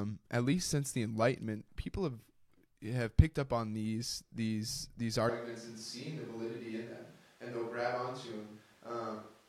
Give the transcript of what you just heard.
at least since the Enlightenment, people have have picked up on these these these arguments and seen the validity in them, and they'll grab onto them. Uh,